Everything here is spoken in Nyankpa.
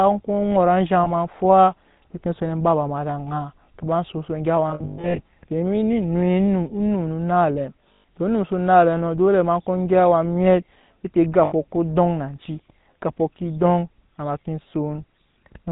eko ŋɔt anzhaŋ ma fwa ne ke son eba eba ma ed'aŋa ke ba so oso egyɛp awa emwɛt domin eme ennui onum no naŋ elɛm tɔ onum so naŋ elɛɛ nɔ dole ma ke gyɛp awa emwɛt bete egapɔ ko doŋ nanci egapɔ ke doŋ na ma son ma